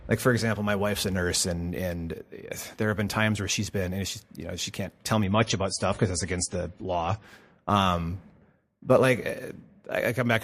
like for example, my wife's a nurse, and and there have been times where she's been, and she, you know, she can't tell me much about stuff because that's against the law. Um, but like, I, I come back